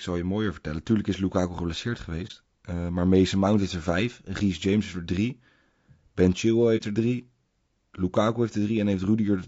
zal je mooier vertellen. Tuurlijk is Lukaku geblesseerd geweest. maar Mason Mount heeft er 5, Ries James is er 3, Ben Chilwell heeft er 3, Lukaku heeft de drie en heeft Rudiger de